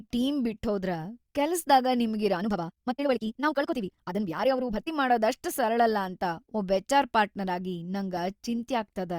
Team ಬಿಟ್ಹೋದ್ರ ಕೆಲ್ಸದಾಗ ನಿಮಗಿರ ಅನುಭವ ಮತ್‌ ತಿಳವಳ್ಕಿ ನಾವ್‌ ಕಳಕೋತೀವಿ ಅದನ್‌ ಬ್ಯಾರೆಯವ್ರು ಭರ್ತಿ ಮಾಡದ್‌ ಅಷ್ಟ್‌ ಸರಳಲ್ಲ ಅಂತ ಒಬ್‌ ಎಚ್.‌ಆರ್.‌ ಪಾರ್ಟ್ನರ್‌ ಆಗಿ ನಂಗ ಚಿಂತ್ಯಾಗ್ತದ.